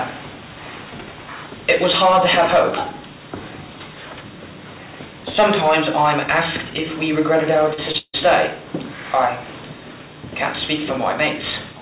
it was hard to have hope. Sometimes I'm asked if we regretted our decision stay. I can't speak for my mates.